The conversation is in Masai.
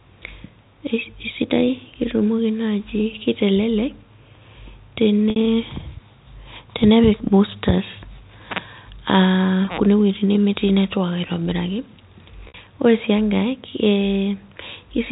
Esidai, ketumoki naji kitelelek, tenepik boosters kune weiting nemetii netwak aitobiraki, ore si enkae, kesidai